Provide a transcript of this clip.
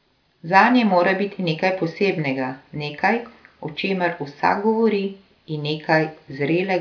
Zanje mora biti nekaj posebnega, nekaj, o čemer vsak govori in nekaj zrelega